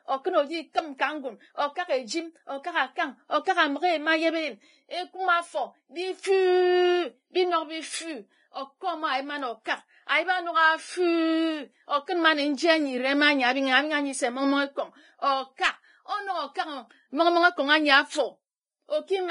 ejim okak akang ambighr eyim ma ajebe ekuma afor bi-fu. bi nok bi-fu okak mon ayip okak ayip anok afo. okun man nje anyi nyi ibem anyi nyi aruna se mmon mmon ikong okak onok okak mmon mmon ikong anyi afor okimage